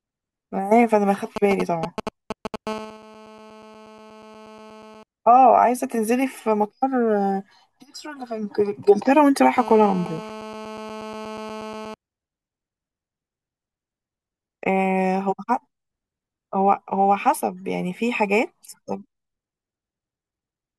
من عينيا يا فندم اخدت بالي طبعا اه عايزة تنزلي في مطار آه، كسرو اللي في انجلترا وانت رايحة كوالالمبور آه هو هو هو حسب يعني في حاجات